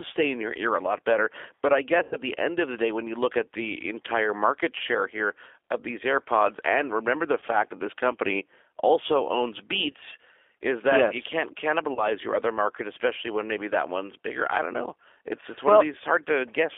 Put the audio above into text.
stay in your ear a lot better. But I guess at the end of the day, when you look at the entire market share here of these AirPods, and remember the fact that this company also owns Beats, is that yes. you can't cannibalize your other market, especially when maybe that one's bigger. I don't know. It's it's one well, of these hard to guess